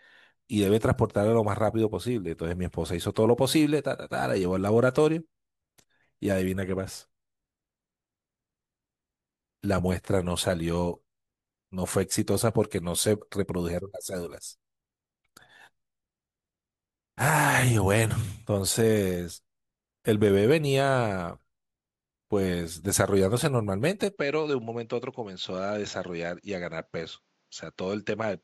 y debe transportarla lo más rápido posible. Entonces mi esposa hizo todo lo posible, ta, ta, ta, la llevó al laboratorio y adivina qué pasa. La muestra no salió, no fue exitosa porque no se reprodujeron las cédulas. Ay, bueno, entonces el bebé venía pues desarrollándose normalmente, pero de un momento a otro comenzó a desarrollar y a ganar peso. O sea, todo el tema del